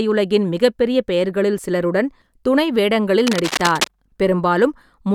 திரையுலகின் மிகப்பெரிய பெயர்களில் சிலருடன் துணை வேடங்களில் நடித்தார், பெரும்பாலும்